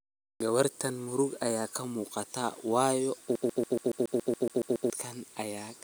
Gawartan murug aya kamugataa wayo uuwatkedha aya